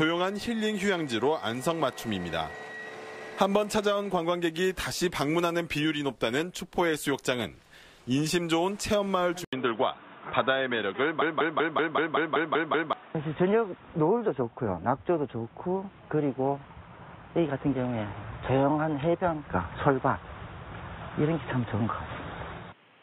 조용한 힐링 휴양지로 안성맞춤입니다. 한번 찾아온 관광객이 다시 방문하는 비율이 높다는 추포해 수욕장은 인심 좋은 체험마을 주민들과 바다의 매력을 저녁 노을도 좋고요. 낙조도 좋고 그리고 여기 같은 경우에 조용한 해변과 솔밭 이런 게 참 좋은 것 같습니다.